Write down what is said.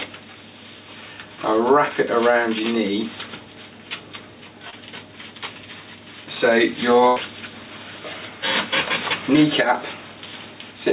uh, wrap it around your knee so your kneecap sits